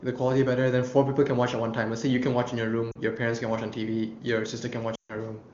the quality better then four people can watch at one time let's say you can watch in your room your parents can watch on the T_V your sister can watch her room